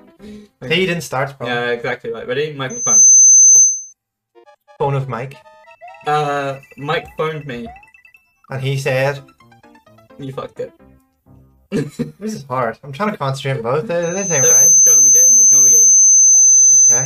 He didn't start, probably. Yeah, exactly right. Ready? Microphone. Phone of Mike. Uh, Mike phoned me. And he said... You fucked it. this is hard. I'm trying to concentrate both. This ain't Don't right. concentrate on the game. Ignore the game. Okay.